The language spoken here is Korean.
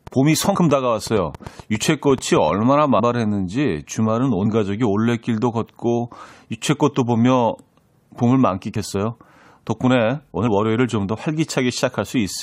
봄이 성큼 다가왔어요. 유채꽃이 얼마나 만발했는지 주말은 온 가족이 올레길도 걷고 유채꽃도 보며 봄을 만끽했어요. 덕분에 오늘 월요일을 좀 더 활기차게 시작할 수 있을